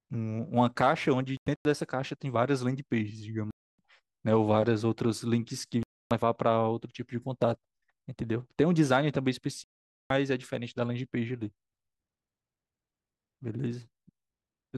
um- uma caixa onde dessa caixa tem várias landing pages, digamos né? Ou vários outros links que levar para outro tipo de contato, entendeu? Tem um design também específico, mas é diferente da landing page ali, beleza?